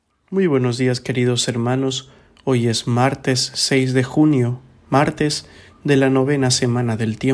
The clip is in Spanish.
Muy buenos días queridos hermanos, hoy es martes 6 de junio, martes de la novena semana del